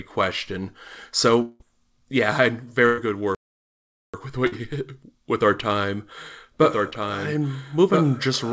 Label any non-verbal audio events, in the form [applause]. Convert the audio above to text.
question. So, yeah, [laughs] very good work with what you, [laughs] with our time. But I'm uh, moving just right along.